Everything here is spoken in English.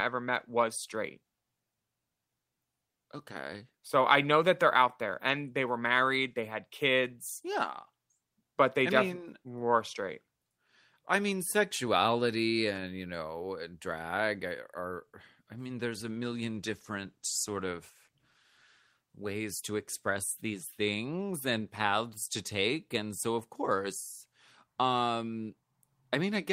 ever met was straight. Okay. So I know that they're out there, and they were married. They had kids. Yeah. But they definitely were straight. I mean, sexuality and you know, drag are I mean, there's a million different sort of ways to express these things and paths to take. And so, of course, um, I mean, I guess